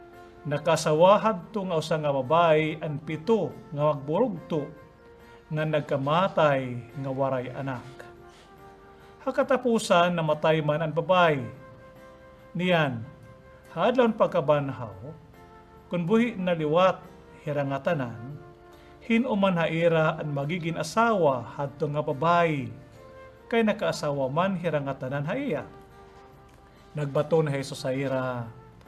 Nakasawahad to nga usa nga babay ang pito nga magburugto nga nagkamatay nga waray anak. Hakatapusan namatay man ang babay. Niyan, hadlon pagkabanhaw, kun buhi na liwat hirangatanan, hinuman haira ang magiging asawa hadto nga babay kay nakaasawa man hirangatanan haiya. Nagbato na Hesus sa ira,